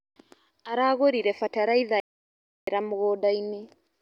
Aragũrire bataraitha mũgũndainĩ.